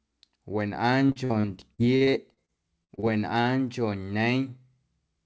wenꞌaaⁿncho ntquieeꞌ, wenꞌaaⁿncho ñeeⁿ,